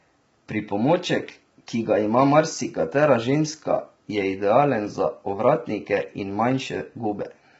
Pripomoček, ki ga ima marsikatera ženska je idealen za ovratnike in manjše gube.